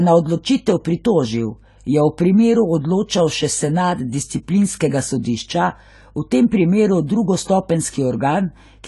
na odločitev pritožil, je o primeru odločal še senat disciplinskega sodišča, v tem primeru drugostopenjski organ, ki